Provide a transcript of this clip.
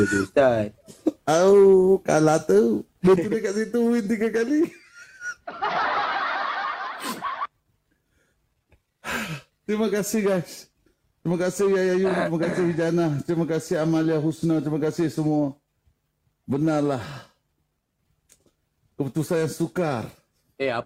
tu Ustaz. Au, kalah tu. Betul dia kat situ win tiga kali. Terima kasih guys. Terima kasih Yaya Yu, terima kasih Hijana, terima kasih Amalia Husna, terima kasih semua. Benarlah keputusan yang sukar. Eh apa